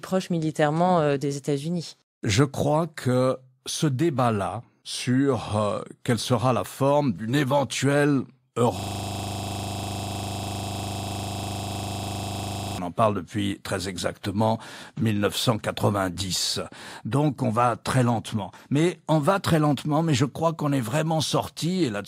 proche militairement euh, des États-Unis Je crois que ce débat-là sur quelle sera la forme d'une éventuelle Europe qu'on en parle depuis très exactement 1990. Donc on va très lentement. Mais on va très lentement, mais je crois qu'on est vraiment sorti, et